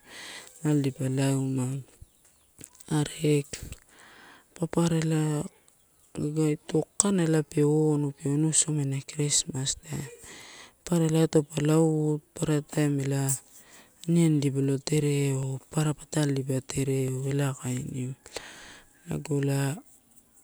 Nalo dipa lauma, are papara ela aga ito kakana elape onu, pe onu soma ena krismas taim. Papara ela tewpa lauou papara taim ela kainiuwala. Lago ela